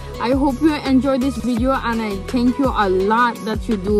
I hope you enjoyed this video and I thank you a lot that you do.